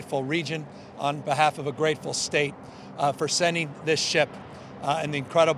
grateful region, on behalf of a grateful state, uh, for sending this ship uh, and the incredible